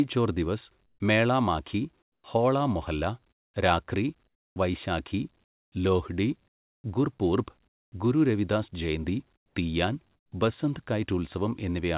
ചോർ Divas, Mela Maghi, Hola Mohalla, Rakhri, Vaisakhi, Lohri, Gurpurab, Guru Ravidas Jayanti, Teeyan, Basant kite ഉത്സവം എന്നിവയാണ്